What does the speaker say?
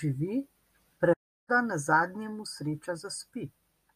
živi, prerada nazadnje mu sreča zaspi.